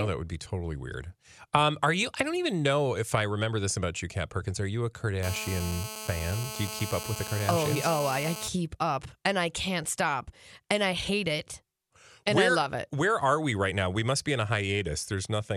No, that would be totally weird. Um, are you? I don't even know if I remember this about you, Kat Perkins. Are you a Kardashian fan? Do you keep up with the oh, Kardashians? Oh, oh I, I keep up, and I can't stop, and I hate it. And where, I love it. Where are we right now? We must be in a hiatus. There's nothing.